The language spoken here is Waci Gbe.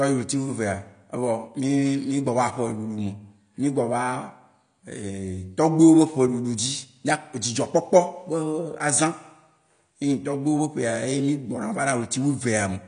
yi ɣleti wui evea, evɔ, mí-mí gbɔ va eƒe ɖuɖu me. Mí gbɔ va tɔgbuiwó be ƒe ɖuɖu dzi. Mía- edzidzɔ kpɔkpɔ be azã yenyi tɔgbuiwó be ƒea, ye mí gbɔna va na ɣletia wui evea me.